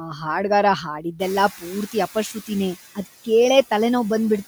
ಆ ಹಾಡ್ಗಾರ ಹಾಡಿದ್ದೆಲ್ಲ ಪೂರ್ತಿ ಅಪಶ್ರುತಿನೇ, ಅದ್ ಕೇಳೇ ತಲೆನೋವ್‌ ಬಂದ್ಬಿಡ್ತು.